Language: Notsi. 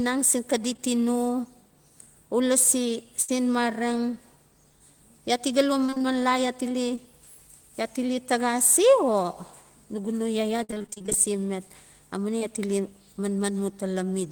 sin xadi tina, u lasi sen maeng. Ia ti ga lo manman la, ya tile, ya tile taxa se o nugu no yaya delu ti ga se met, amuina ya tile manman mu tala mi